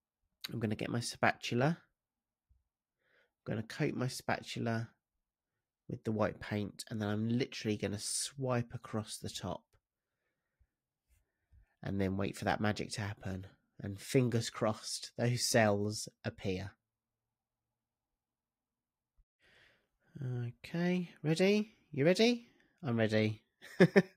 I'm going to get my spatula I'm going to coat my spatula with the white paint and then I'm literally going to swipe across the top and then wait for that magic to happen and fingers crossed those cells appear. Okay, ready? You ready? I'm ready.